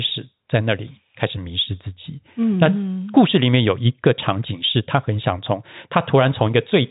始在那里开始迷失自己，嗯，那故事里面有一个场景是他很想从他突然从一个最